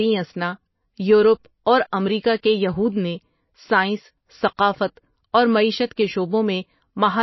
دریں اثنا، یورپ اور امریکہ کے یہود نے سائنس، ثقافت اور معیشت کے شعبوں میں